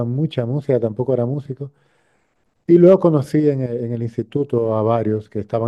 mucha música, tampoco era músico. Y luego conocí en el, en el instituto a varios que estaban